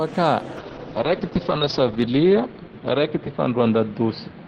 ka! Raiky ty fanasa vilia, raiky ty fandora an-dadosy.